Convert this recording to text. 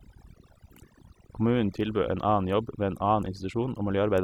Kommunen tilbød en annen jobb ved en annen institusjon og miljøarbeideren